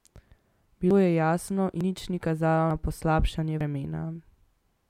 Bilo je jasno nič ni kazalo na poslabšanje vremena.